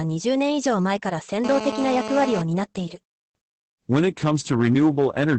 20年以上前から先導的な役割を担っている。When it comes to renewable